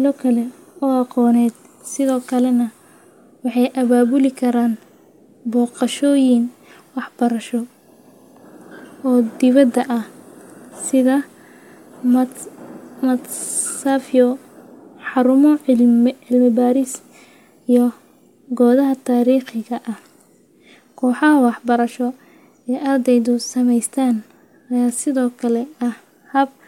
ilo kale oo aqooneed, sidoo kalena waxay abaabuli karaan booqashooyin waxbarasho oo dibadda ah sida matxafyo, xarumo cilmi baaris, iyo goobaha taariikhiga ah. Kooxaha waxbarasho ee ardaydu sameystaan ayaa sidoo kale ah hab